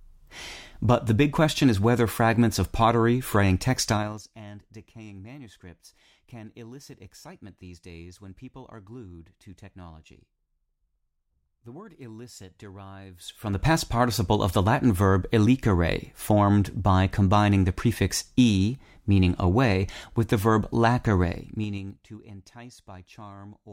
But the big question is whether fragments of pottery, fraying textiles, and decaying manuscripts can elicit excitement these days when people are glued to technology. The word elicit derives from the past participle of the Latin verb elicere, formed by combining the prefix e, meaning away, with the verb lacere, meaning to entice by charm